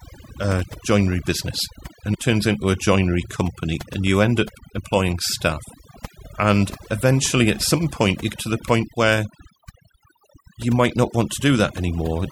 a joinery business and it turns into a joinery company and you end up employing staff. And eventually, at some point, you get to the point where you might not want to do that anymore.